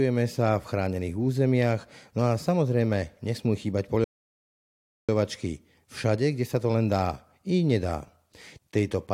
sa v chránených územiach, no a samozrejme nesmú chýbať poľovačky. Všade, kde sa to len dá. I nedá. Tejto